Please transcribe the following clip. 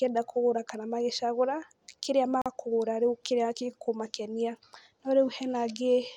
makĩenda kũgũra kana magĩcagura kĩrĩa makũgũra rĩu kĩrĩa gĩkũmakenia. No rĩu hena angĩ